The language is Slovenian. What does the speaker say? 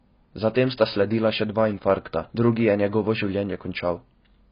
Zatem sta sledila še dva infarkta, drugi je njegovo življenje končal.